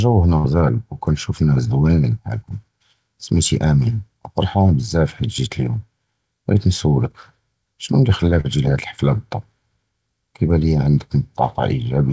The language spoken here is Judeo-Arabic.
הַגּ'וּ הִנָּא גְזָאל וְקִנְשּוּף נַאס זְווִינִין כִּיפַאשְכּוּם, סְמִיתִי אָמִין וְפַרְחַאן בְּזַאפ חִית גִית הַיוֹם. בָּغִית נִסּוּלְּכּ שִנּו הַלִּי חַלַּאק תִּגִי לַהָאד הַחַפְלָה בַּדַּקִיק, קִיְבַּאן לִיָּא עַנְדְכּוּם הַטַּאקַּה אִיְגּ'אַבִּיָּה